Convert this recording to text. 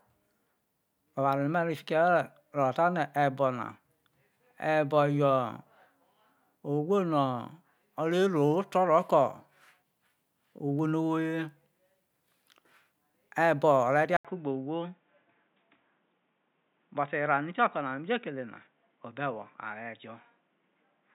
oware no̠ me̠ ro̠ ri fiki ye̠ ro̠ tano̠ e̠bo̠ na ebo̠ yo̠ owho no̠ o re ro̠ oto̠ ro̠ ko̠ owho no wo ye, ebo̠ o̠re ria kugbe owho but erao no̠ ikio̠ko̠ na me ji kele na obo̠ are̠ jo̠,